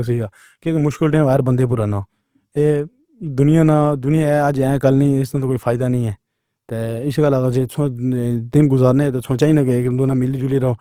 سیا۔ کیونکہ مشکل ٹائم بندے کو رہنا۔ ایہ دنیا نا دنیا آج کل نہیں ہے۔ کوئی فائدہ نہیں ہے۔ تو ایس گلہ کا دن گزارنے دی چاہ نہیں کہ دونوں مل جُل کے رہو۔